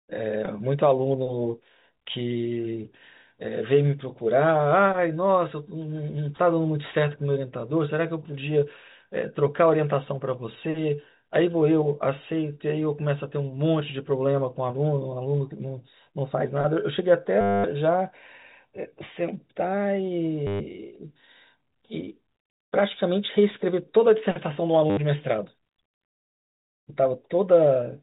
Muito aluno que eh, veio me procurar. Ai, nossa, eu não está dando muito certo com o meu orientador. Será que eu podia eh, trocar a orientação para você? Aí vou eu, aceito, e aí eu começo a ter um monte de problema com o aluno, um aluno que não, não faz nada. Eu cheguei até a já eh, sentar e, e praticamente reescrever toda a dissertação do aluno de mestrado. Eu tava toda